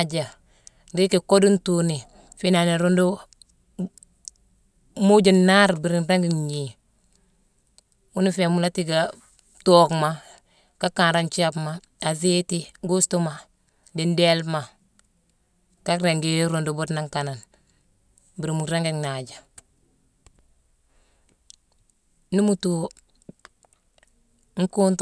dii yicki koodu ntuuni, fiinangh iruundu muuju nnhaar mbiri nringi gnii. Ghune nféé mu la tiicka tookhma; ka kanré nthiabma, azéyiti, kuusuma, dii ndéélema ka ringi ruundu buude nangh kanane mbiri mu ringi nhaaja. Nii tuu nkuutuma,